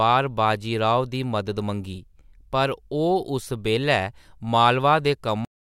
बाजी राव दी मदद मंगी, पर ओह्‌‌ उस बेल्लै मालवा दे कम्मा